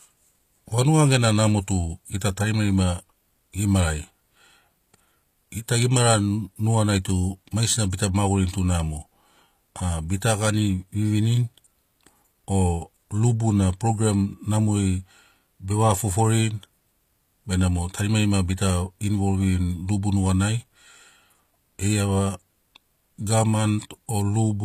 Vanuga gena namo tu gita tarimarima gimarai gita gimara nuganai tu maigesina bita magurini tu namo a bita gani vivinini o lubu na program namori bevaga foforini benamo tarimarima bita involrini lubu nuganai eiava gavamani o lubu